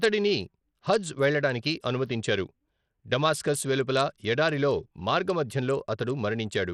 అతడిని హజ్ వెళ్ళడానికి అనుమతించారు, డమాస్కస్ వెలుపల ఎడారిలో మార్గమధ్యంలో అతడు మరణించాడు.